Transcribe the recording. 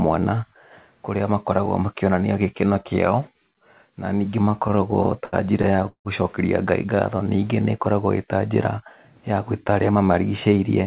mwana, kũrĩa makoragwo makĩonania gĩkeno kĩao, na ningĩ makoragwo ĩta njĩra ya gũcokeria Ngai ngatho. Ningĩ nĩĩkoragwo ĩta njĩra ya gwĩta arĩa mamarigicĩirie